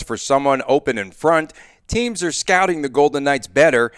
for someone open in front teams are scouting the Golden Knights better,